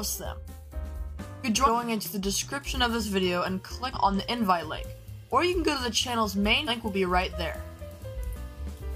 them. You can join going into the description of this video and clicking on the invite link, or you can go to the channel's main link will be right there.